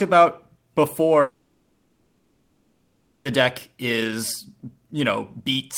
about before, the deck is you know beats